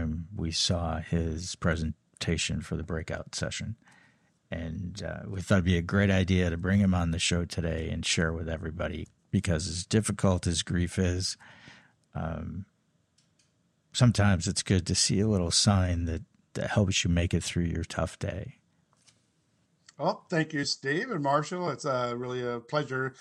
time we saw his presentation for the breakout session. And uh, we thought it'd be a great idea to bring him on the show today and share with everybody because as difficult as grief is, um, sometimes it's good to see a little sign that, that helps you make it through your tough day. Well, thank you, Steve and Marshall. It's uh, really a pleasure